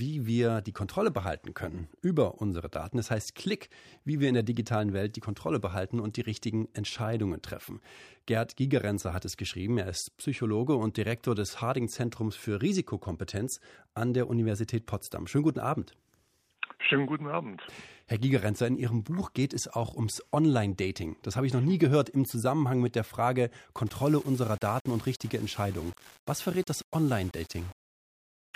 wie wir die Kontrolle behalten können über unsere Daten. Das heißt Klick, wie wir in der digitalen Welt die Kontrolle behalten und die richtigen Entscheidungen treffen. Gerd Gigerenzer hat es geschrieben. Er ist Psychologe und Direktor des Harding Zentrums für Risikokompetenz an der Universität Potsdam. Schönen guten Abend. Schönen guten Abend. Herr Gigerenzer, in Ihrem Buch geht es auch ums Online-Dating. Das habe ich noch nie gehört im Zusammenhang mit der Frage Kontrolle unserer Daten und richtige Entscheidungen. Was verrät das Online-Dating?